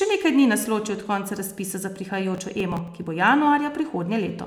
Še nekaj dni nas loči od konca razpisa za prihajajočo Emo, ki bo januarja prihodnje leto.